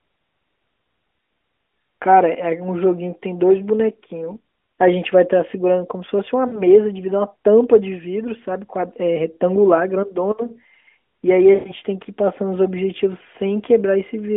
Cara, é um joguinho que tem dois bonequinhos. A gente vai estar segurando como se fosse uma mesa de vidro, uma tampa de vidro, sabe? Quad- é, retangular, grandona. E aí a gente tem que ir passando os objetivos sem quebrar esse vidro,